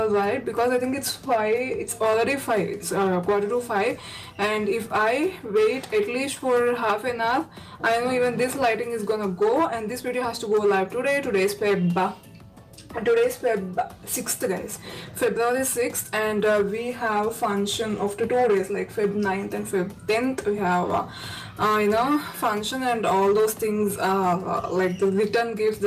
light because i think it's five it's already five it's uh, quarter to five and if i wait at least for half an hour i know even this lighting is gonna go and this video has to go live today today's paper today's Feb 6th guys February 6th and uh, we have function of two days like Feb 9th and Feb 10th we have uh, uh, you know function and all those things are uh, like the return gifts